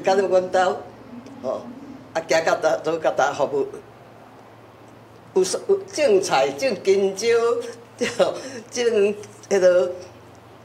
到到阮家，吼，啊行家大做家大服务，有有种菜，种香蕉，吼，种迄个。